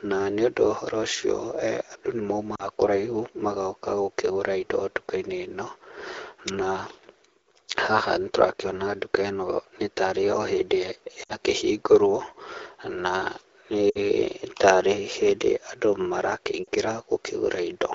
na nĩ ũndũ wa ũhoro ũcio andũ nĩ maumaga kũraihũ magoka gũkĩgũra indo nduka-inĩ ĩno. Na haha nĩtũrakĩona nduka ĩno nĩtarĩ o hĩndĩ yakĩhingũrwo, na nĩtarĩ hĩndĩ andũ marakĩingĩra gũkĩgũra indo.